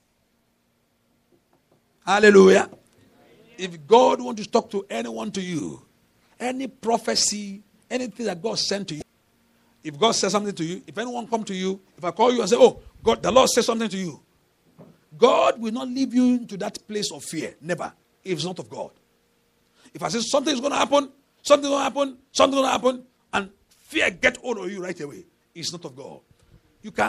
Hallelujah. If God wants to talk to anyone to you, any prophecy, anything that God sent to if God says something to you, if anyone come to you, if I call you and say, "Oh, God, the Lord says something to you," God will not leave you into that place of fear. Never. If it's not of God. If I say something's going to happen, something's going to happen, something's going to happen, and fear get hold of you right away, it's not of God. You can